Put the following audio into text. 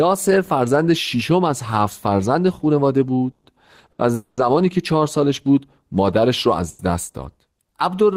یاسر فرزند ششم از هفت فرزند خونواده بود و زمانی که چهار سالش بود مادرش رو از دست داد عبدالرعوف